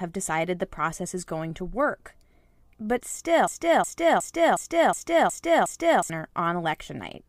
have decided the process is going to work. But still, winner on election night.